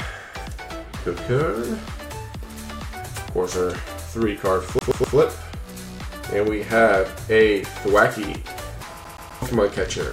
good card. Of course, our three card flip. And we have a Thwackey, Pokemon Catcher,